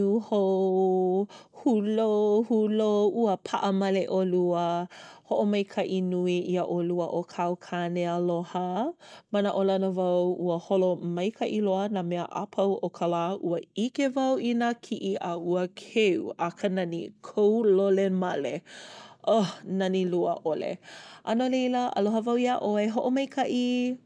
nūhou. Hulō! Hulō! Ua paʻa male ʻolua! Hoʻomaikaʻi nui iā ʻolua ʻo kāu kāne aloha. Manaʻolana wau ua holo maikaʻi loa nā mea a pau o ka lā, ua ʻike wau i nā kiʻi, a ua keu a ka nani kou lole male! Uh! Nani lua ʻole! A no laila, aloha wau iā ʻoe! Hoʻomaikaʻi!